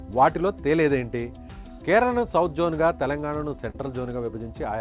వాటిలో తేలేదేంటి కేరళను సౌత్ జోన్గా తెలంగాణను సెంట్రల్ జోన్గా విభజించి ఆయా